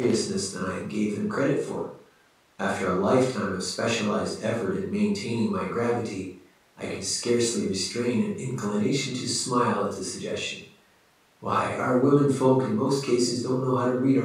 seriousness than I gave them credit for. After a lifetime of specialized effort in maintaining my gravity, I can scarcely restrain an inclination to smile at the suggestion. Why, our women folk in most cases don't know how to read or